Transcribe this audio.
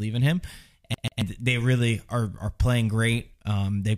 in him, and they really are are playing great. Um, they've